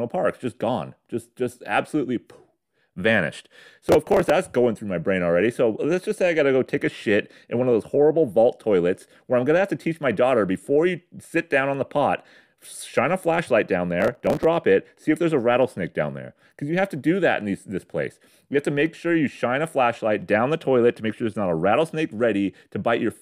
parks. Just gone. Just just absolutely poof, vanished. So of course that's going through my brain already. So let's just say I got to go take a shit in one of those horrible vault toilets where I'm going to have to teach my daughter before you sit down on the pot, shine a flashlight down there. Don't drop it. See if there's a rattlesnake down there. Because you have to do that in these, this place. You have to make sure you shine a flashlight down the toilet to make sure there's not a rattlesnake ready to bite your